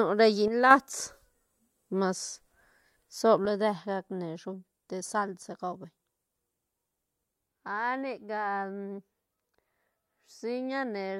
ra lliñ lats mas sobla lo deë gacne shob te salsa gau beñ a nic gal rsiñane